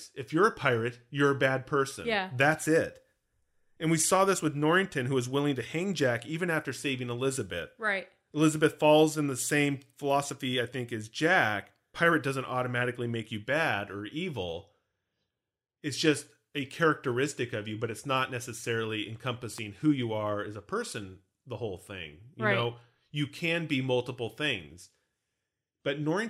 If you're a pirate, you're a bad person. Yeah. That's it. And we saw this with Norrington, who was willing to hang Jack even after saving Elizabeth. Right. Elizabeth falls in the same philosophy, I think, as Jack, pirate doesn't automatically make you bad or evil. It's just a characteristic of you, but it's not necessarily encompassing who you are as a person, the whole thing. You right. know, you can be multiple things. But Norrington